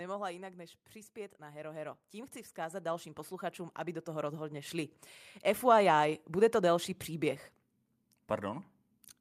nemohla jinak než přispět na Hero Hero. Tím chci vzkázat dalším posluchačům, aby do toho rozhodně šli. FYI, bude to další příběh. Pardon?